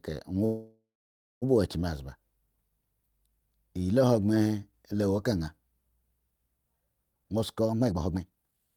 won ba wo achimezba. iyili ahogbren la wo eka an? Wo sko ongbon egba ahogbren